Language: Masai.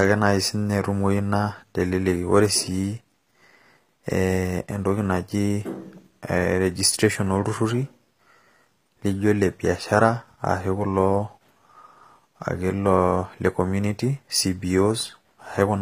ake nai ketumoyu ina teleleki. Ore si nai entoki naji registration olturrurri, lijo lebiashara ashu kulo ake olo le community CBOs, ashu kuna